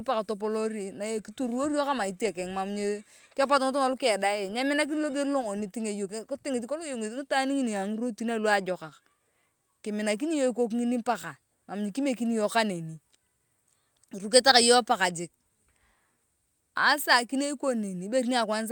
mpaka topoloori kipuroori iyong kama itokeng keputo ngitunga lukeng dang nyeminakini loger lokolong etingea iyong kitingit kolong iyong itwaan ngini angirotin alua jokok kiminakini iyong ikoku ngini mpaka mam nyikimiekini iyong kanoni irukete kanyong paka jik asa akine dang ikoni neni ibere ni akwanza